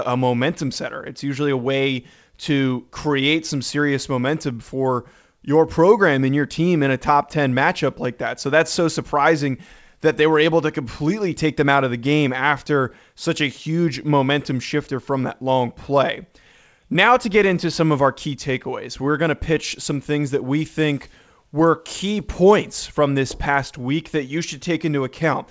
a momentum setter. It's usually a way to create some serious momentum for your program and your team in a top 10 matchup like that. So that's so surprising that they were able to completely take them out of the game after such a huge momentum shifter from that long play. Now, to get into some of our key takeaways, we're going to pitch some things that we think were key points from this past week that you should take into account.